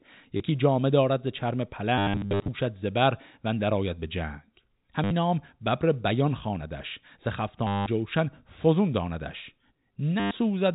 یکی جامه دارد ز چرم پلنگ بپوشد زبر و اندر آید به جنگ همین نام ببر بیان خاندش ز و جوشن فزون داندش نسوزد